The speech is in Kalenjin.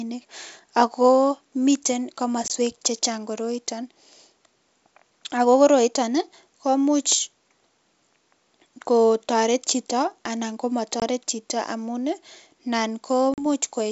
. Ako, miten komaswek chechang' koroiton, ako koroitoni, ko imuch kotaret chito, anan ko mataret chito, amun nan ko imuch koesho